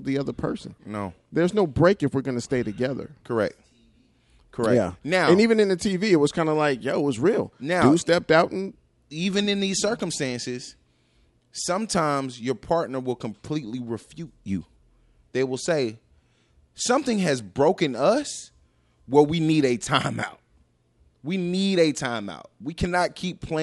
the other person. No. There's no break if we're going to stay together. Correct. Correct. Yeah. Now, and even in the TV, it was kind of like, yo, it was real. Now, dude stepped out and even in these circumstances, sometimes your partner will completely refute you. They will say, something has broken us Well, we need a timeout. We need a timeout. We cannot keep playing